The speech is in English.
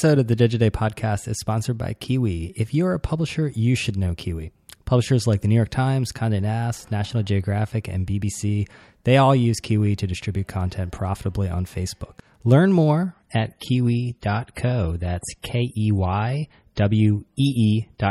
of the Digiday podcast is sponsored by Keywee. If you're a publisher, you should know Keywee. Publishers like the New York Times, Condé Nast, National Geographic, and BBC, they all use Keywee to distribute content profitably on Facebook. Learn more at keywee.co. That's K E Y W E